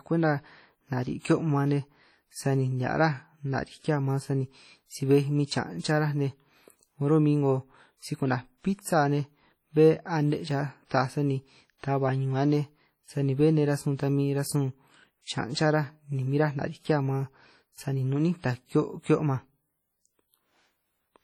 kwenta nari' kihio' man nej, sani nihia' ráj narij ki'hia man sani si bej min chiñan' cha ráj nej, ro'min 'ngo si ku'naj pissa nej bé ane' xaj taaj sani ta ba ñun anej sani bé nej rasun ta min rasun chaan' cha ráj, ni min ráj nariij ki'hia man sani nun níin' taj kihio' kihio' man.